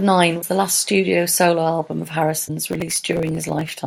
Nine" was the last studio solo album of Harrison's released during his lifetime.